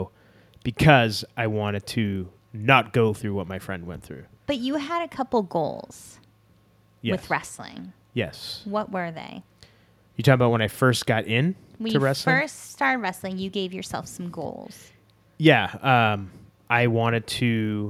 because I wanted to not go through what my friend went through. But you had a couple goals yes. with wrestling. Yes. What were they? You talking about when I first got in we to wrestling? first started wrestling, you gave yourself some goals. Yeah, um, I wanted to